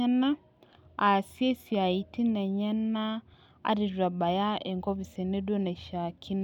enyanak aasie isiatin enyana eton etu ebaki enkopis pee